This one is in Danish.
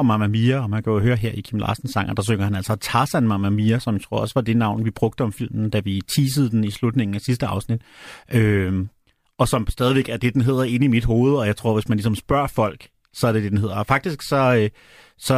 og Mamma Mia, og man kan jo høre her i Kim Larsens sanger, der synger han altså Tarzan Mamma Mia, som jeg tror også var det navn, vi brugte om filmen, da vi teasede den i slutningen af sidste afsnit. Øh, og som stadigvæk er det, den hedder inde i mit hoved, og jeg tror, hvis man ligesom spørger folk, så er det det, den hedder. Og faktisk så, øh, så